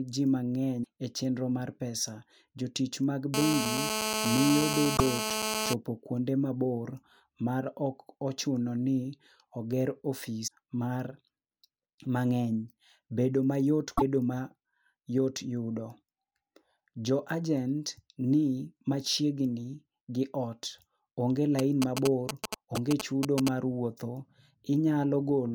ji mang'eny e chenro mar pesa jo tich mag bengi miyo bedo chopo kuonde ma bor mar ok ochuno ni oger office mang'eny bedo mayot bedo mayot yudo jo agent n i machiegni gi ot, onge lain ma bor onge chudo mar wuotho inyalo golo